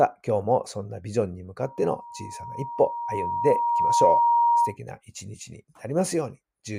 さあ、今日もそんなビジョンに向かっての小さな一歩歩んでいきましょう。素敵な一日になりますように、充